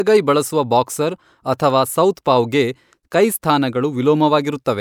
ಎಡಗೈ ಬಳಸುವ ಬಾಕ್ಸರ್ ಅಥವಾ ಸೌತ್ಪಾವ್ಗೆ, ಕೈ ಸ್ಥಾನಗಳು ವಿಲೋಮವಾಗಿರುತ್ತವೆ.